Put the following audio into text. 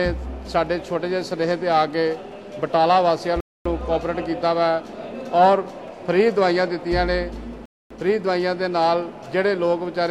ਸਾਡੇ ਛੋਟੇ ਜਿਹੇ ਸਨੇਹ ਤੇ ਆ ਕੇ ਬਟਾਲਾ ਵਾਸੀਆਂ ਨੂੰ ਕੋਆਪਰੇਟ ਕੀਤਾ ਵਾ ਔਰ ਫ੍ਰੀ ਦਵਾਈਆਂ ਦਿੱਤੀਆਂ ਨੇ ਫ੍ਰੀ ਦਵਾਈਆਂ ਦੇ ਨਾਲ ਜਿਹੜੇ ਲੋਕ ਵਿਚਾਰੇ